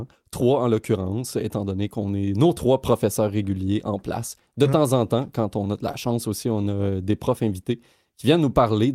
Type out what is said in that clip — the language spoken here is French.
trois en l'occurrence, étant donné qu'on est nos trois professeurs réguliers en place. De mhm. temps en temps, quand on a de la chance aussi, on a des profs invités qui viennent nous parler